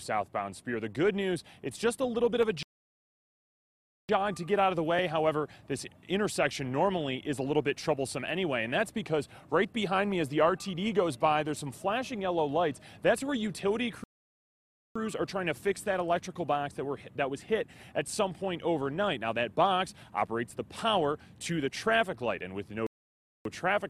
southbound Speer. The good news, it's just a little bit of a jog to get out of the way. However, this intersection normally is a little bit troublesome anyway, and that's because right behind me as the RTD goes by, there's some flashing yellow lights. That's where utility crews are trying to fix that electrical box that, were, that was hit at some point overnight. Now, that box operates the power to the traffic light, and with no traffic